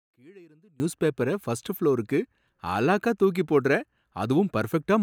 கீழ இருந்து நியூஸ் பேப்பர ஃபர்ஸ்ட் ஃப்ளோருக்கு அலாக்கா தூக்கி போடுற. அதுவும் பர்ஃபெக்ட்டா